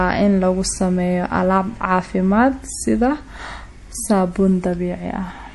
in lagu sameeyo alaab caafimaad sida saabuun dabiici ah.